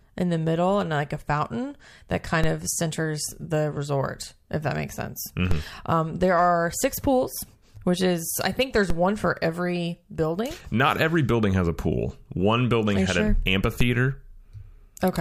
in the middle and like a fountain that kind of centers the resort, if that makes sense. Mm-hmm. Um, there are six pools, which is, I think there's one for every building. Not every building has a pool. One building had sure? an amphitheater. Okay.